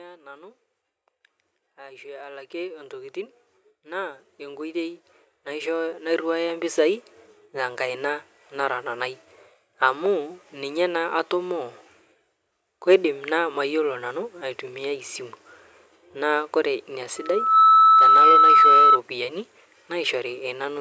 nanu alakie intokitin naa enkoitoi nairriwaa impisai te nkaina nara enaai amu ninye naa atamoo. Kaidim nanu naa mayiolo aitumiyaiai esimu naa ore esidai naa tenalo aishooyo iropiyiani naishori nanu